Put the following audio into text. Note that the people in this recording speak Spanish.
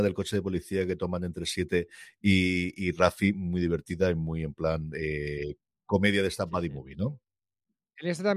del coche de policía que toman entre siete y, y Rafi, muy divertida y muy en plan eh, comedia de esta buddy movie, ¿no? En este, también